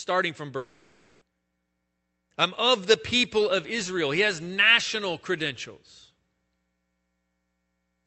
starting from I'm of the people of Israel. He has national credentials